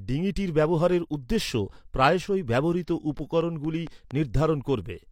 ডিঙিটির ব্যবহারের উদ্দেশ্য প্রায়শই ব্যবহৃত উপকরণগুলি নির্ধারণ করবে।